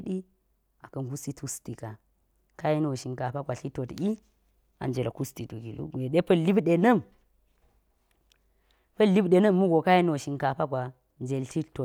ɗi, a ka̱ ngusi tusti ka, ka yeni wo shinkapa gwa tli tot wi, a njel kusti tuki, lugwe ɗe pa̱l lip ɗe na̱m, pa̱l lip ɗena̱m wu go ka yen shinkapa gwa njel tlit tot